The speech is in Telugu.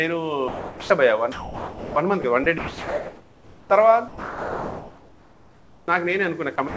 నేను డిస్టర్బ్ అయ్యా one one month one day తర్వాత నాకు నేనే అనుకున్న కమెంట్స్